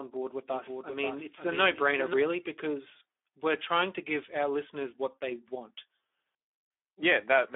on board with us. I mean, it's a no brainer, really, because we're trying to give our listeners what they want. Yeah, that,